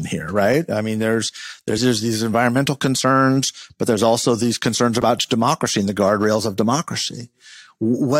here right i mean there's, there's there's these environmental concerns but there's also these concerns about democracy and the guardrails of democracy what